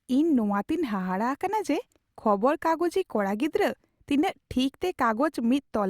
ᱤᱧ ᱱᱚᱣᱟ ᱛᱮᱧ ᱦᱟᱦᱟᱲᱟ ᱟᱠᱟᱱᱟ ᱡᱮ ᱠᱷᱚᱵᱚᱨ ᱠᱟᱜᱚᱡᱤ ᱠᱚᱲᱟ ᱜᱤᱫᱨᱟᱹ ᱛᱤᱱᱟᱹᱜ ᱴᱷᱤᱠ ᱛᱮ ᱠᱟᱜᱚᱡ ᱢᱤᱫ